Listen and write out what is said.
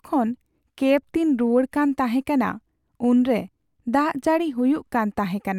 ᱡᱚᱠᱷᱚᱱ ᱠᱮᱵ ᱛᱮᱧ ᱨᱩᱣᱟᱹᱲ ᱠᱟᱱ ᱛᱟᱦᱮᱸ ᱠᱟᱱᱟ, ᱩᱱᱨᱮ ᱫᱟᱜ ᱡᱟᱹᱲᱤ ᱦᱩᱭᱩᱜ ᱠᱟᱱ ᱛᱟᱦᱮᱸ ᱠᱟᱱᱟ,